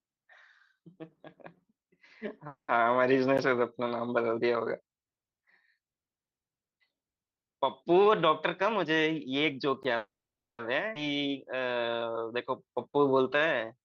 हाँ मरीज ने शायद अपना नाम बदल दिया होगा पप्पू और डॉक्टर का मुझे ये एक जोक याद है अ, देखो पप्पू बोलता है